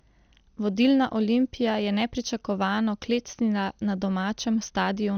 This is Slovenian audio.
Vodilna Olimpija je nepričakovano klecnila na domačem stadionu